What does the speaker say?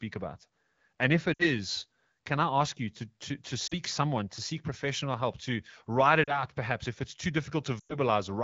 speak about? And if it is, can I ask you to, to, to seek someone, to seek professional help, to write it out perhaps? If it's too difficult to verbalize,